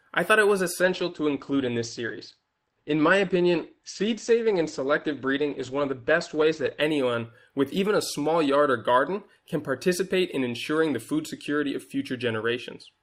I thought it was essential to include in this series. In my opinion, seed saving and selective breeding is one of the best ways that anyone with even a small yard or garden can participate in ensuring the food security of future generations.